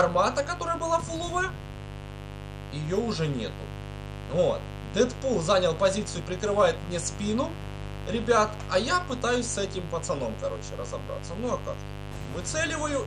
армата, которая была фуловая, ее уже нету. Вот. Дэдпул занял позицию, прикрывает мне спину. Ребят, а я пытаюсь с этим пацаном, короче, разобраться. Ну а как тут? Выцеливаю